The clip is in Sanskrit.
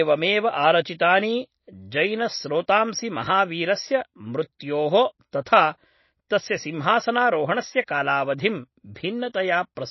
एवमेव आरचितानि जैनस्रोतांसि महावीरस्य मृत्योः तथा तस्य सिंहासनारोहणस्य कालावधिं भिन्नतया